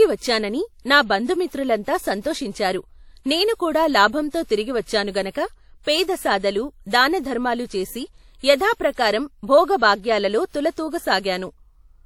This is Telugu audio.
తిరిగివచ్చానని నా బంధుమిత్రులంతా సంతోషించారు నేను కూడా లాభంతో తిరిగివచ్చాను గనక పేదసాదలు దాన ధర్మాలు చేసి యధాప్రకారం భోగభగ్యాలలో తులతూగ సాగాను.